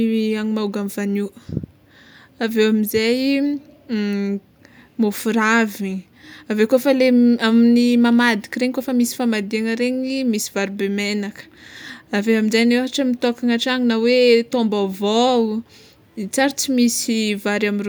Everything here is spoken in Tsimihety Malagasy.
hanimahogo amy vanio, aveo amizay môfo ravigny aveo koa fa le amin'ny mamadiky regny kôfa misy famadihana regny misy vary be menaka, aveo aminjegny ôhatra mitôkana tragno na hoe taom-baovao tsy ary tsy misy vary amy